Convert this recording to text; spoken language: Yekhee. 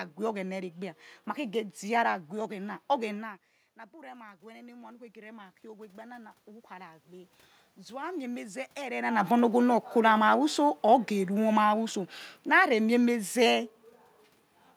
gu̍we oghena erebia ma khege̠, zi ha̠ ra guwe oghena oghena na bu re ma weh̠ enene ewa nu khei geh re̠ ma khi owe egbianana ukhara gbe̠ zuwa mi eme ze he re na na abi owo khora ma̠ utso̠ or̠ ghe̠ ro wa, ma utso̠ na̠ re̠ mi emezeh